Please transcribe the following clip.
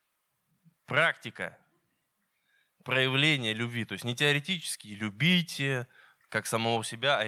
практика проявления любви. То есть не теоретически любите как самого себя, а